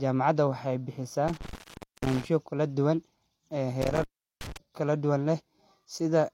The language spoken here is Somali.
wxaay bixisa